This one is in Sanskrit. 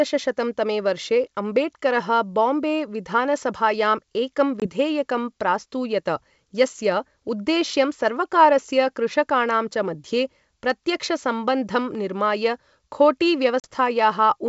नवदशशतं तमे वर्षे अम्बेडकरः बाम्बे विधानसभायाम् एकं विधेयकं प्रास्तूयत, यस्य उद्देश्यं सर्वकारस्य कृषकाणां च मध्ये प्रत्यक्षसम्बन्धं निर्माय खोटीव्यवस्थायाः